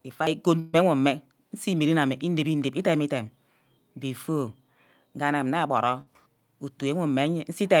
gba ikundo wor umeh, isi ime-ren ame idem-idem before ga-anim nne agboroh oru woh inne-enye,